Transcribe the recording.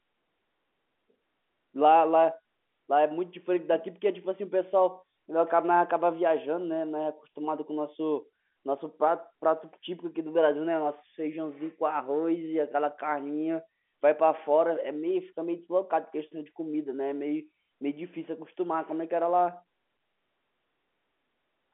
Lá, lá, lá é muito diferente daqui, porque, tipo assim, o pessoal ainda acaba, nós acaba viajando, né? Nós é acostumado com o nosso, nosso prato, prato típico aqui do Brasil, né? Nosso feijãozinho com arroz e aquela carninha. Vai para fora, é meio, fica meio deslocado, questão de comida, né? É meio, meio difícil acostumar. Como é que era lá?